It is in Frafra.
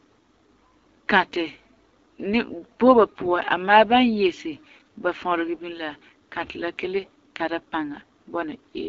kãtɛ ni boi bu puan amaa ba n yese ba fɔregɛ bini la, kãtɛ la ka le tara paŋa bɔna